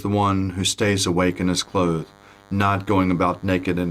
the one who stays awake and is clothed, not going about naked and